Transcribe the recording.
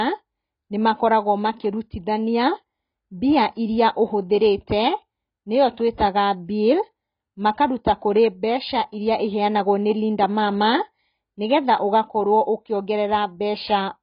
nĩmakoragwo makĩrutithania mbia iria ũhũthĩrĩte nĩyo twĩtaga bill makaruta kwĩ mbia ira iheyanagwo nĩ Linda Mama, nĩgetha ũgakorwo ũkĩongerera o mbeca